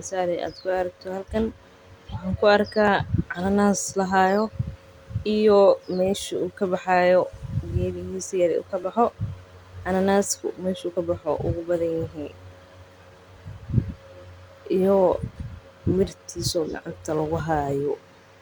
xiisaha leh oo aad ku aragto halkan waxaan arkaa cananas la haayo meesha uu kabaxo iyo mirtiisa.